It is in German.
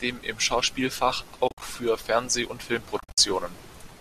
im Schauspielfach, auch für Fernseh- und Filmproduktionen.